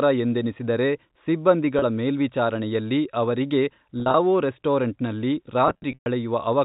ಎಂದೆನಿಸಿದರೆ ಸಿಬ್ಬಂದಿಗಳ ಮೇಲ್ವಿಚಾರಣೆಯಲ್ಲಿ ಅವರಿಗೆ ಲಾವೋ ರೆಸ್ಟೋರೆಂಟ್ನಲ್ಲಿ ರಾತ್ರಿ ಕಳೆಯುವ